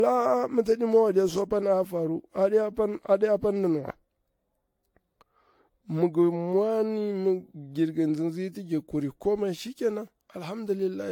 pila aa ni tsaɗi mwa wa diya sh apani a faru, mi gir mwani